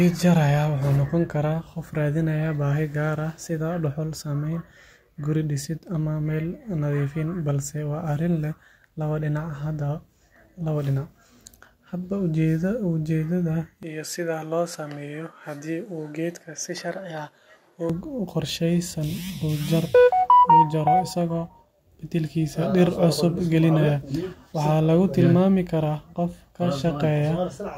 geed jaraya wuxuu noqon karaya inuu radinaayo baahi gaar ah, hadba ujeedada, hadii hedga si sharciyeysan